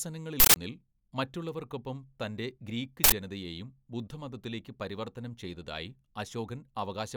ശാസനങ്ങളിലൊന്നിൽ, മറ്റുള്ളവർക്കൊപ്പം തൻ്റെ ഗ്രീക്ക് ജനതയെയും ബുദ്ധമതത്തിലേക്ക് പരിവർത്തനം ചെയ്തതായി അശോകൻ അവകാശപ്പെടുന്നു.